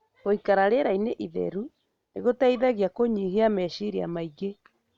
Guikara rĩerainĩ itheru nĩ gũteithagia kũnyihia meciria mangĩ.